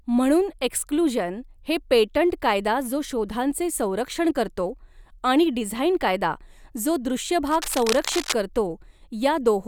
म्हणून एक्सक्लुजन हे पेटंट कायदा जो शोधांचे संरक्षण करतो आणि डिझाइन कायदा जो दॄश्यभाग संरक्षित करतो या